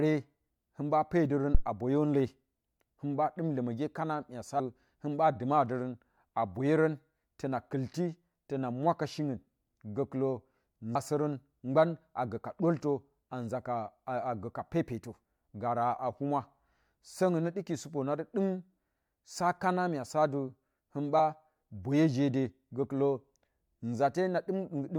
hɨn ɓa pedərən a boyərən le hin ɓa dɨm lemə məge kana mya sadɨ hin ɓa dɨmadərən a boyərən təna kɨlti təna mwaka shiunga gəkɨlə sərən gban agə ka ɗəltə anza ka aa gəka pepetə gara a humwa səunenə ɗɨki supə nadɨ dɨm sa kana mya sadɨ hin ɓa boyə je de gəkilə nzate na dɨm un